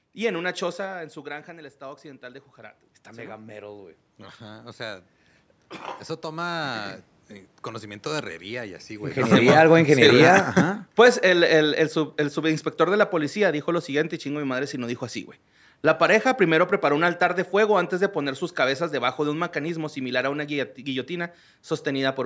y en una choza en su granja en el estado occidental de Jujarat. Está mega mero, güey. O sea, eso toma conocimiento de herrería y así, güey. Ingeniería, algo ingeniería. Pues el, subinspector de la policía dijo lo siguiente, chingo mi madre si no dijo así, güey. La pareja primero preparó un altar de fuego antes de poner sus cabezas debajo de un mecanismo similar a una guillotina sostenida por